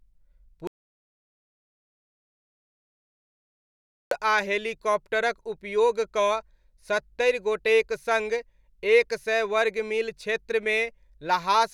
आ हेलीकॉप्टरक उपयोग कऽ सत्तरि गोटेक सङ्ग एक सय वर्ग मील क्षेत्रमे लहास